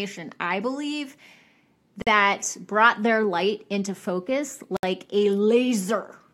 I believe, that brought their light into focus like a laser